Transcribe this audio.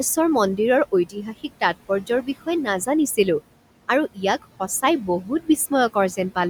মন্দিৰৰ ঐতিহাসিক তাৎপৰ্য্যৰ বিষয়ে নাজানিছিলোঁ আৰু ইয়াক সঁচাই বহুত বিস্ময়কৰ যেন